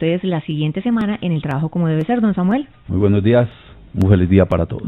ustedes la siguiente semana en el trabajo como debe ser, don Samuel. Muy buenos días, un feliz día para todos.